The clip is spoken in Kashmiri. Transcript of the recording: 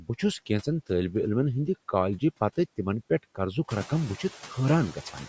بہٕ چھٗس كینژن طٲلبہ عٔلمن ہٕنٛدِ کالجہ پتہٕ تمن پٮ۪ٹھ قرضٗك رقم وٗچھتھ حٲران گژھان ۔